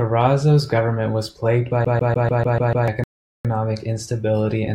Carazo's government was plagued by economic instability and